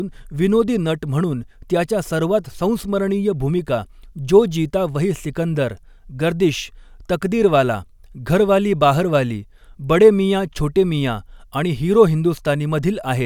विनोदी नट म्हणून त्याच्या सर्वात संस्मरणीय भूमिका 'जो जीता वही सिकंदर', 'गर्दिश', 'तकदीरवाला', 'घरवाली बाहरवाली', 'बड़े मियां छोटे मियां' आणि 'हिरो हिंदुस्तानी'मधील आहेत.